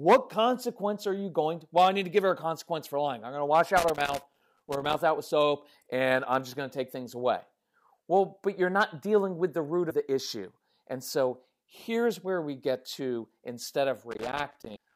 What consequence are you going to? Well, I need to give her a consequence for lying. I'm going to wash out her mouth or her mouth out with soap, and I'm just going to take things away. Well, but you're not dealing with the root the issue. And so here's where we get to instead of reacting,